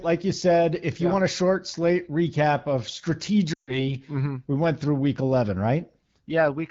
like you said. If you yeah. want a short slate recap of strategery, mm-hmm. we went through week eleven, right? Yeah, week